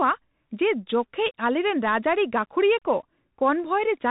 ᱡᱮ ᱡᱚᱠᱷᱮᱡ ᱟᱞᱮᱨᱮᱱ ᱨᱟᱡᱽᱟᱹᱨᱤ ᱜᱟᱹᱠᱷᱩᱲᱤᱭᱟᱹ ᱠᱚ ᱠᱚᱱᱵᱷᱚᱭᱨᱮ